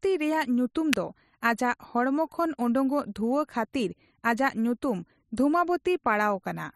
ᱨᱮᱟᱜ ᱧᱩᱛᱩᱢ ᱫᱚ ᱟᱡᱟᱜ ᱚᱰᱢᱚ ᱠᱷᱚᱱ ᱚᱰᱳᱠᱚᱜ ᱫᱷᱩᱣᱟ. ᱠᱷᱟ.ᱛᱤᱨ ᱟᱡᱟᱜ ᱧᱩᱛᱩᱢ ᱫᱷᱩᱢᱟᱵᱚᱛᱤ ᱯᱟᱰᱟᱣ ᱠᱟᱱᱟ ᱾